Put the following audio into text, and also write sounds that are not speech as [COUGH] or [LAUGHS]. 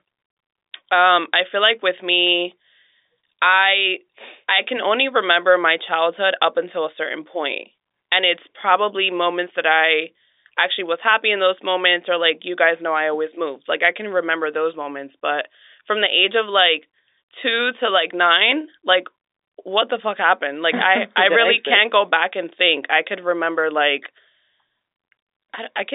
Um, I feel like with me, I I can only remember my childhood up until a certain point. And it's probably moments that I actually was happy in those moments or like you guys know I always moved. Like I can remember those moments, but from the age of like 2 to like 9, like what the fuck happened? Like I [LAUGHS] I really can't go back and think. I could remember like I, I can't